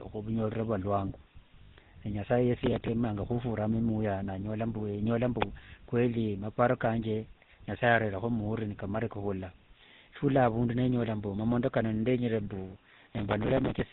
vunyorero vwa lwangu. Nyasaye yesi yatemanga hufuramo miuya nenyola mbu maparo kanje kweli nyasaye arereho muuru nikamarire. Fiola avundu nenyola mbu mang'ondo kano ndenyere mbu embanue machesi